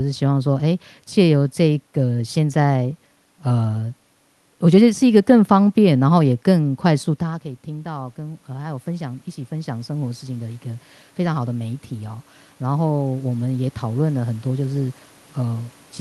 是希望说，哎，借由这个现在，呃，我觉得是一个更方便，然后也更快速，大家可以听到跟还有分享一起分享生活事情的一个非常好的媒体哦。然后我们也讨论了很多，就是呃。其